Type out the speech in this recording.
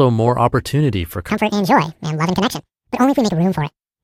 more opportunity for comfort and joy and love and connection, but only if we make room for it.